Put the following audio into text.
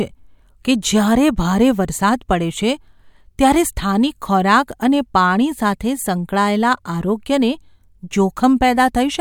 છે કે જ્યારે ભારે વરસાદ પડે છે ત્યારે સ્થાનિક ખોરાક અને પાણી સાથે સંકળાયેલા આરોગ્યને જોખમ પેદા થઈ